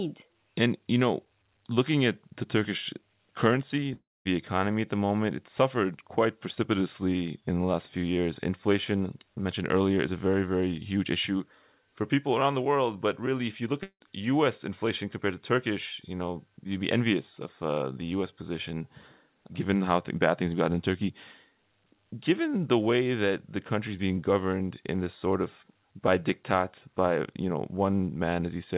need. And, you know, looking at the Turkish currency, the economy at the moment, it suffered quite precipitously in the last few years. Inflation, I mentioned earlier, is a very, very huge issue for people around the world. But really, if you look U.S. inflation compared to Turkish, you know, you'd be envious of uh, the U.S. position given how th- bad things have gotten in Turkey, given the way that the country is being governed in this sort of by diktat, by you know one man, as he said,